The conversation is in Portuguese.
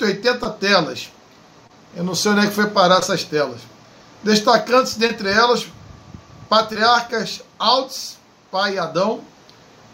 180 telas eu não sei onde é que foi parar essas telas. Destacando-se dentre elas, patriarcas Alts, pai Adão,